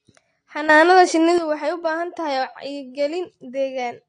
Xannaanada shinnidu waxay u baahan tahay wacyigelin deegaan.